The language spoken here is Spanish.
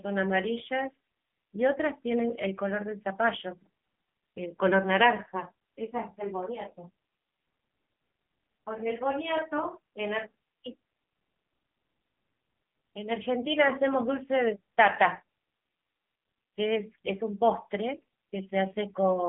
son amarillas y otras tienen el color del zapallo, el color naranja. Esa es el boniato. Con el boniato, en, Ar- en Argentina hacemos dulce de tata, que es, es un postre que se hace con,